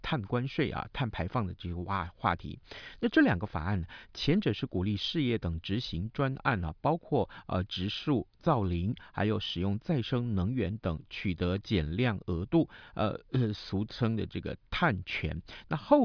碳关税啊、碳排放的这个话话题。那这两个法案，前者是鼓励事业等执行专案啊，包括呃植树造林，还有使用再生能源等取得减量额度，呃呃俗称的这个碳权。那后